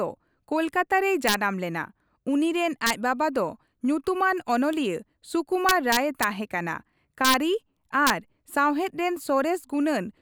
ᱠᱳᱞᱠᱟᱛᱟ ᱨᱮᱭ ᱡᱟᱱᱟᱢ ᱞᱮᱱᱟ, ᱩᱱᱤ ᱨᱮᱱ ᱟᱡ ᱵᱟᱵᱟ ᱫᱚ ᱧᱩᱛᱩᱢᱟᱱ ᱚᱱᱚᱞᱤᱭᱟᱹ ᱥᱩᱠᱩᱢᱟᱨ ᱨᱟᱭᱮ ᱛᱟᱦᱮᱸᱠᱟᱱᱟ ᱠᱟᱹᱨᱤ ᱟᱨ ᱥᱟᱶᱦᱮᱫ ᱨᱮᱱ ᱥᱚᱨᱮᱥ ᱜᱩᱱᱟᱱ